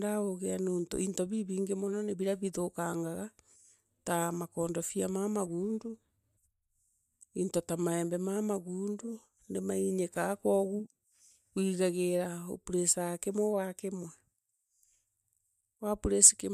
uugea onto into bibibgi mono ni bira bithukangaga, ta makondofia naa u uhuru. into ta maembo maa magundu. nimainyu kaan